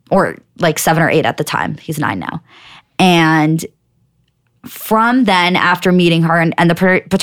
or like seven or eight at the time. He's nine now. And from then, after meeting her, and, and the